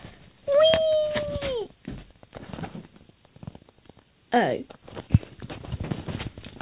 Oh.